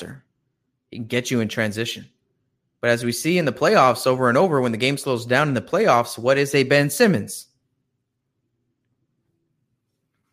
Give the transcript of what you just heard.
He can get you in transition. But as we see in the playoffs over and over, when the game slows down in the playoffs, what is a Ben Simmons?